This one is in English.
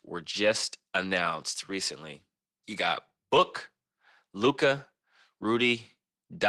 were just announced recently, you got Book, Luka, Rudy,